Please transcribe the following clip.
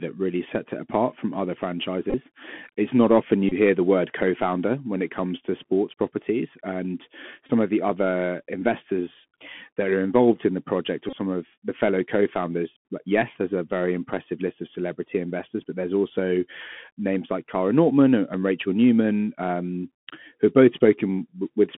that really sets it apart from other franchises. It's not often you hear the word co-founder when it comes to sports properties, and some of the other investors that are involved in the project or some of the fellow co-founders. Yes, there's a very impressive list of celebrity investors, but there's also names like Kara Nortman and, and Rachel Newman. Um, who have both spoken w- with